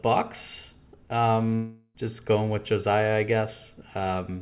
Bucks. Um, just going with Josiah, I guess. Um,